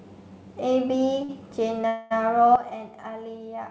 Ebbie Genaro and Aliya